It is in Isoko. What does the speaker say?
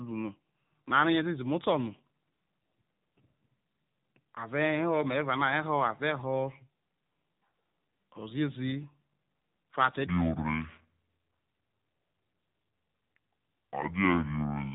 ru no no arie rie ziezi mooto no ave nyai ho me ve vuar no jo a nyar ho are ho̠ ho̠ ziezi before te reove aje re